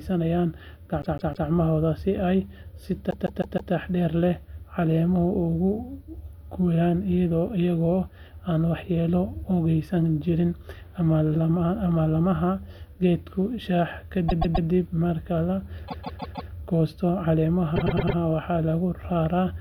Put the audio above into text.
adeegsadaan gacmahooda si ay si taxaddar leh caleemaha ugu gooyaan iyagoo aan waxyeello u geysan jirida ama laamaha geedka shaaha ka dib marka la goosto caleemaha waxaa lagu raraa